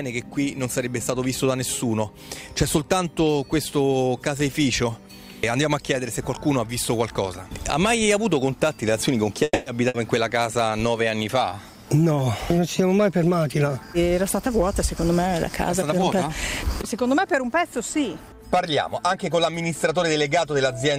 che qui non sarebbe stato visto da nessuno. C'è soltanto questo caseificio e andiamo a chiedere se qualcuno ha visto qualcosa. Ha mai avuto contatti, relazioni con chi abitava in quella casa nove anni fa? No, non ci siamo mai fermati là. Era stata vuota secondo me la casa. Era stata vuota? Pe... Secondo me per un pezzo sì. Parliamo anche con l'amministratore delegato dell'azienda